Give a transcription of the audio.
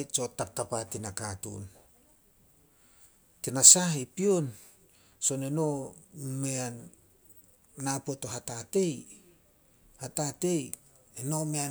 tsio taptapa tin nakatuun. Tinasah i pion, son eno mea na puo to hatatei- hatatei, eno mea